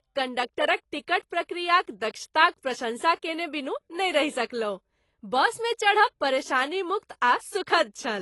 कंडक्टरक ticket प्रक्रियाक दक्षताक प्रशंसा केने बिनु नहि रहि सकलहुँ। बसमे चढ़ब परेशानी मुक्त आ सुखद छल।